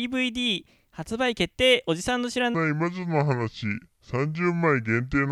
DVD 発売決定おじさんの知らない魔女の話30枚限定な